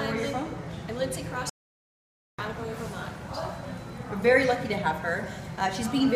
where you're from. I'm Lindsay Crossman Brattleboro, Vermont. We're very lucky to have her. Uh, she's being